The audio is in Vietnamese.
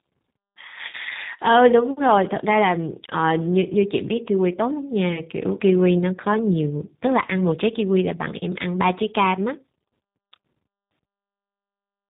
Ờ đúng rồi, thật ra là ờ, như, như chị biết kiwi tốt lắm nha, kiểu kiwi nó có nhiều, tức là ăn một trái kiwi là bằng em ăn ba trái cam á.